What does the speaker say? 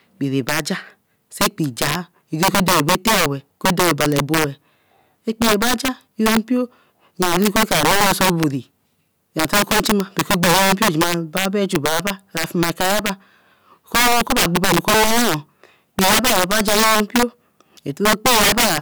Kpiri baja, sai piri jah ku dorabote yo kpee baja oro mpio yia nko kra nenu so owiri yan ko chima bae benju bra bai afuma kaiba akoba bonju ko emere kpii aba ba layo mpio etoro kpi yaba